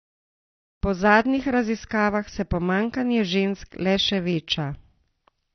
Po zadnjih raziskavah se pomanjkanje žensk le še veča.